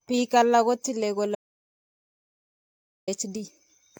Biik alak ko tile kole HD.